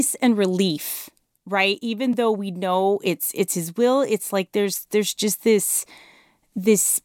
and relief right even though we know it's it's his will it's like there's there's just this this